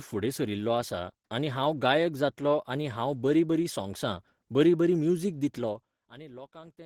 फुडें सरिल्लों आसा आनी हांव गायक जातलों आनी हांव बरीं बरीं सोंग्सां, बरी बरी म्युजीक दितलों आनी लोकांक